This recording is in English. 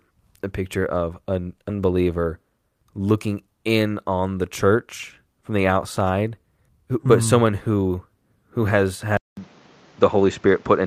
a picture of a, believer looking in on the church from the outside, but mm. someone who who has had the Holy Spirit put